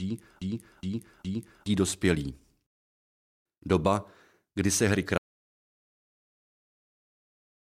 mnozí dospělí. Doba, kdy se hry kradly,